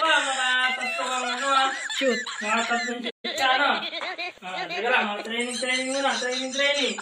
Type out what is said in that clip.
ka, makatatlo ka ano ah. Shoot. Makatatlo ka ano. Ah, teka lang, training, training muna, training, training.